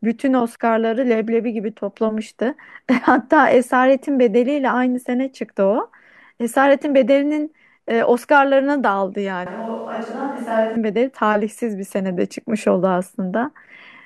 bütün Oscar'ları leblebi gibi toplamıştı. Hatta Esaretin Bedeli'yle aynı sene çıktı o. Esaretin Bedeli'nin e, Oscar'larına da aldı yani. O açıdan Esaretin Bedeli talihsiz bir senede çıkmış oldu aslında.